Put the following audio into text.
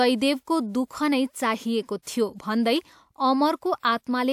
जयदेवको दुख नै चाहिएको थियो भन्दै अमरको आत्माले